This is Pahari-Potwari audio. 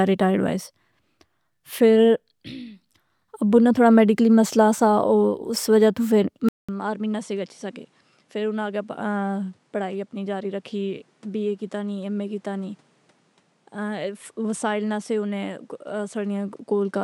ریٹائر وائز۔ فر ابّو نہ تھوڑا میڈیکلی مسئلہ سا۔ او اس وجہ تو فر آرمی نہ سے گچھی سکے۔ فر اناں اگے پڑھائی اپنی جاری رکھی، بی اے کتا نیں ایم اے کتا نیں۔ وسائل نہ سے ہونے اسڑنیاں کول